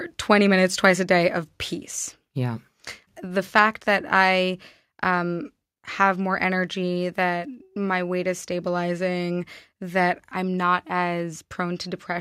20 minutes twice a day of peace. Yeah. The fact that I um, have more energy, that my weight is stabilizing, that I'm not as prone to